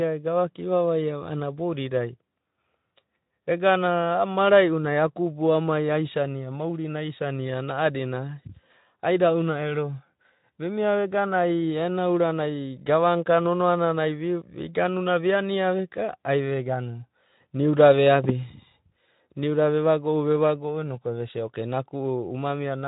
e a'ana idai. Egana a'a mara'i'unai akubu amai aisana maurina aisania a'ana a'adina. Aida'una ero vemia vegana a'anai ena urana ai gavana ka nonoa nana vi vi ania veka a'anai niuda veabi. Niuda vevago'u vevago'u vesia okei inoku naku'u uma mia